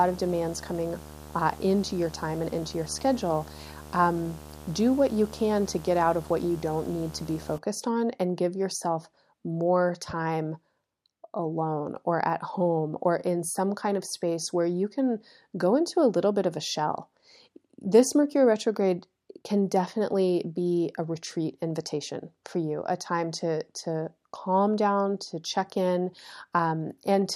of demands coming uh, into your time and into your schedule, um, do what you can to get out of what you don't need to be focused on and give yourself more time alone or at home or in some kind of space where you can go into a little bit of a shell. This Mercury retrograde can definitely be a retreat invitation for you, a time to to calm down, to check in, um, and to